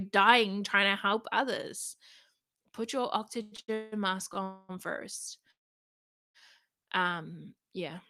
dying trying to help others. Put your oxygen mask on first. Um, yeah,